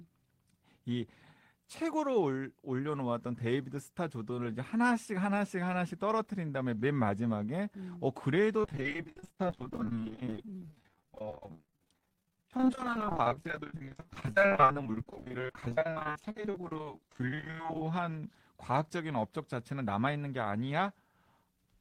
최고로 올, 올려놓았던 데이비드 스타 조던을 이제 하나씩 하나씩 하나씩 떨어뜨린 다음에 맨 마지막에 음. 어 그래도 데이비드 스타 조던이 어 현존하는 과학자들 중에서 가장 많은 물고기를 가장 많이 체계적으로 분류한 과학적인 업적 자체는 남아 있는 게 아니야?